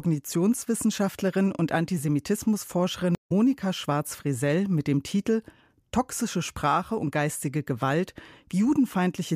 Kognitionswissenschaftlerin und Antisemitismusforscherin Monika Schwarz-Frisell mit dem Titel Toxische Sprache und geistige Gewalt, wie judenfeindliche